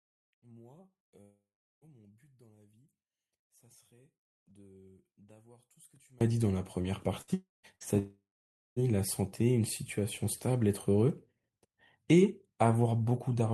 moi, mon but dans la vie, ça serait de, d'avoir tout ce que tu m'as dit dans la première partie, c'est-à-dire la santé, une situation stable, être heureux, et avoir beaucoup